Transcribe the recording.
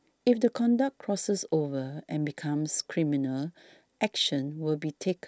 if the conduct crosses over and becomes criminal action will be taken